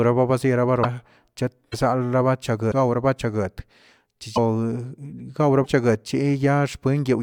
rerabasiera bə lira chisalchala chaguet jawra bacheguet chichalo robecheguet chiꞌ yaax puen yabin